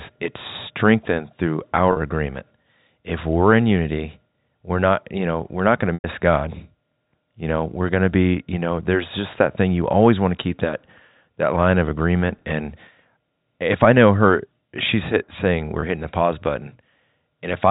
it's strengthened through our agreement. If we're in unity, we're not, you know, we're not going to miss God. You know, we're going to be, you know, there's just that thing you always want to keep that that line of agreement and if I know her she's hit saying we're hitting the pause button and if